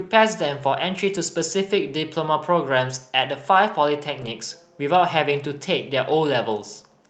prepares them for entry to specific diploma programmes at the five polytechnics without having to take their O levels